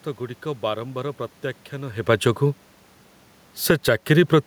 ଦରଖାସ୍ତଗୁଡ଼ିକ ବାରମ୍ବାର ପ୍ରତ୍ୟାଖ୍ୟାନ ହେବା ଯୋଗୁଁ ସେ ଚାକିରି ପ୍ରତି